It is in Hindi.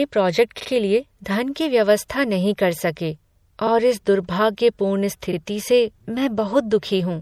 प्रोजेक्ट के लिए धन की व्यवस्था नहीं कर सके और इस दुर्भाग्यपूर्ण स्थिति से मैं बहुत दुखी हूँ।